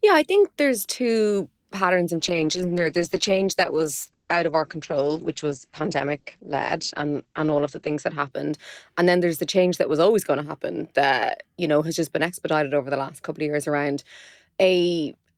Yeah, I think there's two patterns of change, isn't there? There's the change that was out of our control, which was pandemic led and, and all of the things that happened. And then there's the change that was always going to happen that, you know, has just been expedited over the last couple of years around a